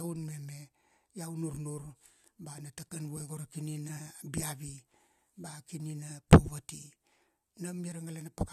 laun mame. Iau nurnur, ba na takan vue go ra kini na biavi. Ba kini na poverty. Nam ia ra ngalana pakana